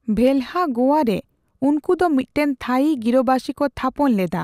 ᱵᱷᱮᱞᱦᱟ ᱜᱳᱣᱟ ᱨᱮ ᱩᱱᱠᱩ ᱫᱚ ᱢᱤᱫᱴᱮᱱ ᱛᱷᱟᱹᱭᱤ ᱜᱤᱨᱟᱹᱵᱟᱹᱥᱤ ᱠᱚ ᱛᱷᱟᱯᱚᱱ ᱞᱮᱫᱟ